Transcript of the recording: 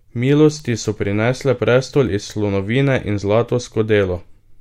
Milosti so prinesle prestol iz slonovine in zlato skodelo.